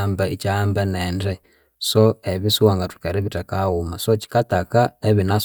ikyahambanende so ebyu siwangathoka eribitheka hawuma so kyikataka